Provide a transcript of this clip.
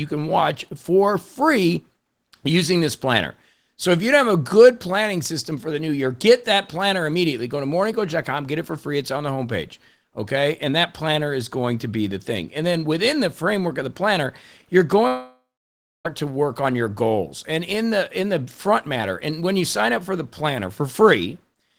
can watch for free using this planner. So if you don't have a good planning system for the new year, get that planner immediately. Go to morningcoach.com, get it for free. It's on the homepage. Okay. And that planner is going to be the thing. And then within the framework of the planner, you're going to work on your goals. And in the in the front matter, and when you sign up for the planner for free,